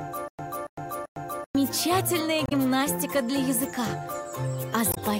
замечательная гимнастика для языка! А запоет